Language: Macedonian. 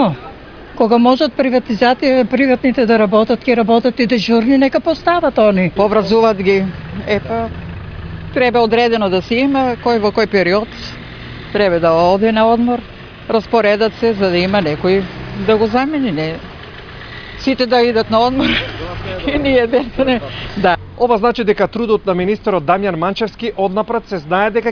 Кога можат приватизати, приватните да работат, ќе работат и дежурни, нека постават они. Повразуваат ги. Епа, треба одредено да се има, кој во кој период треба да оде на одмор, распоредат се за да има некој да го замени. Не, сите да идат на одмор и ние дете да не. Да. Ова значи дека трудот на министерот Дамјан Манчевски однапред се знае дека